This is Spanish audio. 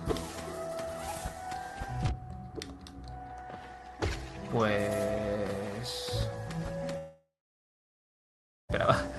Pues... esperaba.